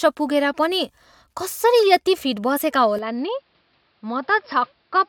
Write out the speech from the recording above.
पुगेर पनि कसरी यति फिट बसेका होलान् नि! म त छक्क